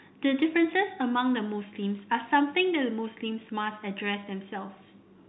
the differences among the Muslims are something the Muslims must address themselves